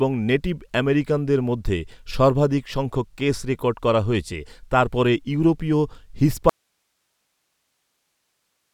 এবং নেটিভ আমেরিকানদের মধ্যে সর্বাধিক সংখ্যক কেস রেকর্ড করা হয়েছে, তারপরে ইউরোপীয়, হিস্পানিক